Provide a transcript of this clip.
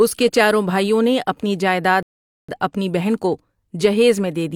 اس کے چاروں بھائیوں نے اپنی جائیداد اپنی بہن کو جہیز میں دے دی